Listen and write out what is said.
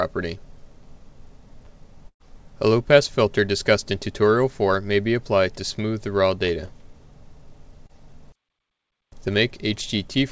property. A low-pass filter discussed in Tutorial 4 may be applied to smooth the raw data. The MakeHGTForm